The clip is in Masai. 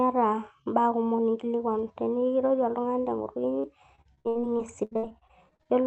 nemiata imbaa kumok ninkilikwanu. Tenikirorie oltung'ani tenkutuk inyi, nining' esidai. Yiolo